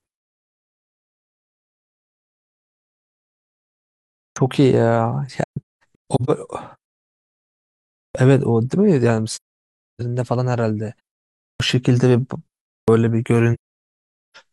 Çok iyi ya. Yani o bö- evet o değil mi? Yani saatlerinde falan herhalde o şekilde bir böyle bir görüntü